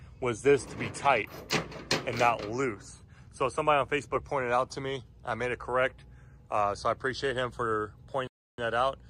was this to be tight and not loose. So somebody on Facebook pointed out to me, I made it correct. Uh, so I appreciate him for pointing that out.